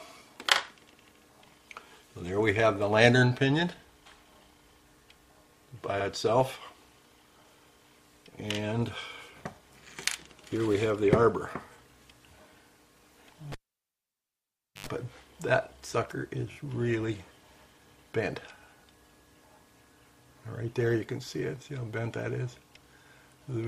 So there we have the lantern pinion by itself. And here we have the arbor. I don't but that sucker is really bent. Right there you can see it. See how bent that is? The